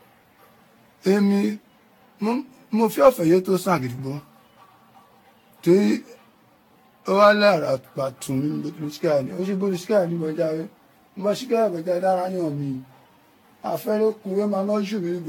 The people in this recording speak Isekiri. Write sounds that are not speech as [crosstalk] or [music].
emi mo fifo eye to san gidi gbo [noise] teri owa leghe ara gba tun mi ni ubo temi tsikale ni otsitsi biri mo tsikale ni ubowe botojaiwe mo ma tsikale bojaiwe dara yon mi afere okun we ma no ju we ni